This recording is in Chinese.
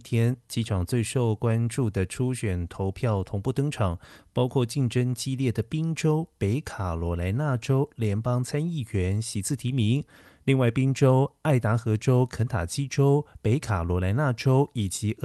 天，机场最受关注的初选投票同步登场，包括竞争激烈的宾州、北卡罗来纳州联邦参议员席次提名。另外，宾州、爱达荷州、肯塔基州、北卡罗来纳州以及俄